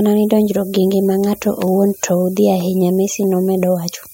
mana ni donjruok gi ngima ng'ato owuon to udhi ahinya,'Messi nomedo wacho